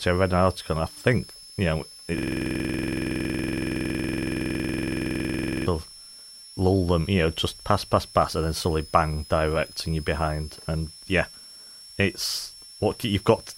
I read an article and I think, you know, it's to lull them, you know, just pass, pass, pass, and then suddenly bang, direct, and you're behind. And yeah, it's what you've got,